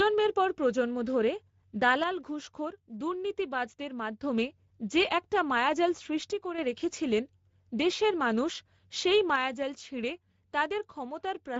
প্রজন্মের পর প্রজন্ম ধরে দালাল ঘুষখোর দুর্নীতিবাজদের মাধ্যমে যে একটা মায়াজাল সৃষ্টি করে রেখেছিলেন, দেশের মানুষ সেই মায়াজাল ছিঁড়ে তাঁদের ক্ষমতার